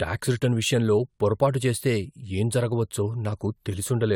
talks return విషయంలో పొరపాటు చేస్తే ఏం జరగవచ్చో నాకు తెలిసుండ